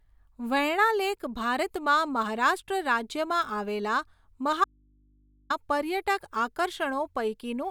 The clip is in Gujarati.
વેણ્ણા લેક ભારતમાં મહારાષ્ટ્ર રાજ્યમાં આવેલા પર્યટક આકર્ષણો પૈકીનું